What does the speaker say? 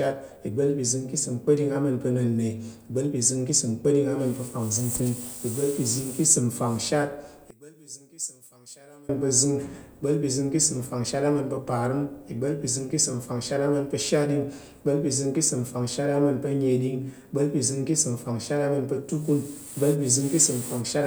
igba̱l ka̱ isəm kpa̱ɗing ama̱n pa nenne, v ka̱ isəm kpa̱ɗing ama̱n pa fangzəngtəng. igba̱l ka̱ isəm fangshat,. igba̱l ka̱ isəm fangshat aman pa̱ zəng. igba̱l ka̱ isəm fangshat aman pa̱ parəm, igba̱l ka̱ isəm fangshat aman pa̱ shatding, igba̱l ka̱ isəm fangshat aman pa̱ tukun, igba̱l ka̱ isəm fangshat